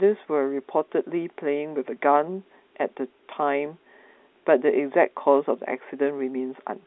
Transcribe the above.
brothers were reportedly playing with a gun at the time but the exact cause of the accident remains